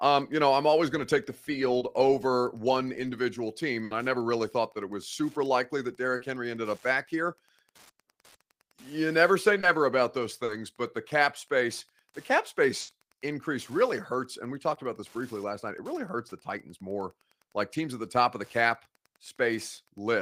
Um, you know, I'm always going to take the field over one individual team, and I never really thought that it was super likely that Derrick Henry ended up back here. You never say never about those things, but the cap space, the cap space increase really hurts. And we talked about this briefly last night. It really hurts the Titans more. Like teams at the top of the cap, space